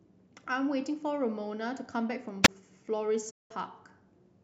I'm waiting for Ramona to come back from Florissa Park